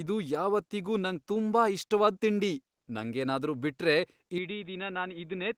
ಇದು ಯಾವತ್ತಿಗೂ ನಂಗ್ ತುಂಬಾ ಇಷ್ಟವಾದ್ ತಿಂಡಿ, ನಂಗೇನಾದ್ರೂ ಬಿಟ್ರೆ ಇಡೀ ದಿನ ನಾನ್ ಇದ್ನೇ ತಿಂತೀನಿ.